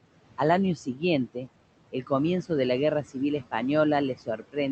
Al año siguiente, el comienzo de la Guerra Civil Española le sorprende